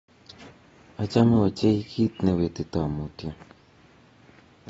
Achome ochei kiit ne wetitoi mutyo.